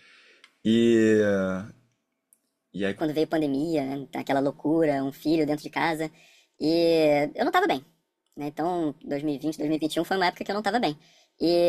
E, e aí, quando veio pandemia, né, aquela loucura, um filho dentro de casa, e eu não estava bem, né? Então, 2020, 2021 foi uma época que eu não estava bem. E